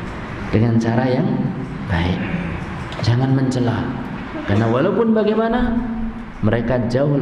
Dengan cara yang baik. Jangan mencela. Karena walaupun bagaimana mereka jauh